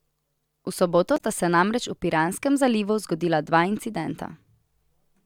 V soboto sta se namreč v Piranskem zalivu zgodila dva incidenta.